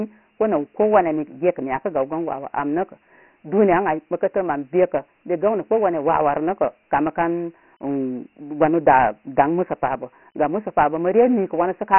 ko nə kowane mige kə min akə gaw gan wa' wa'. Am nəkə duniya nən ay məkə tə mən be'kə be gaw nə ko wanə wa' wa'rə nəkə kamə kam wann daŋ məsə pa a bə. Gam məsə pa abə məre mikə wanə sə ka